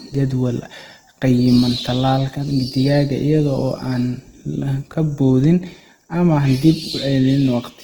jadwal cayiman tallaalka digaaga iyaga oo aan ka boodin ama dib u dhigin waqtiyada